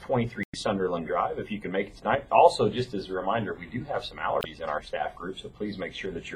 2330 Sunderland Drive, if you can make it tonight. Also, just as a reminder, we do have some allergies in our staff group, so please make sure that you're